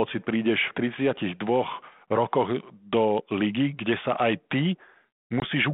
pocit, prídeš v 32 rokoch do ligy, kde sa aj ty musíš